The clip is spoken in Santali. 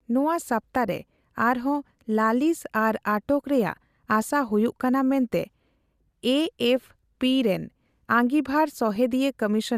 ᱱᱚᱣᱟ ᱥᱟᱯᱛᱟ ᱨᱮ ᱟᱨᱦᱚᱸ ᱞᱟᱹᱞᱤᱥ ᱟᱨ ᱟᱴᱚᱠ ᱨᱮᱭᱟᱜ ᱟᱥᱟ ᱦᱩᱭᱩᱜ ᱠᱟᱱᱟ ᱢᱮᱱᱛᱮ ᱮᱯᱷᱯᱤ ᱨᱮᱱ ᱟᱸᱜᱤᱵᱷᱟᱨ ᱥᱚᱦᱮᱫᱤᱭᱟᱹ ᱠᱚᱢᱤᱥᱚᱱᱟᱨ